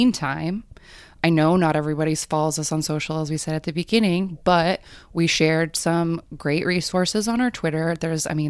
meantime, I know not everybody follows us on social, as we said at the beginning, but we shared some great resources on our Twitter. There's, I mean,